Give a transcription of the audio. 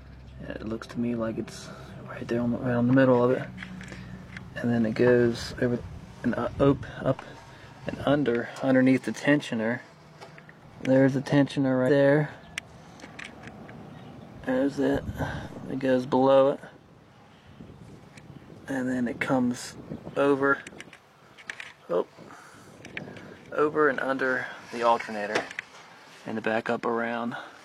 And it looks to me like it's right there on the, right on the middle of it. And then it goes over the, and up, up and under, underneath the tensioner. There's the tensioner there. There's it. It goes below it and then it comes over oh, over and under the alternator and the back up around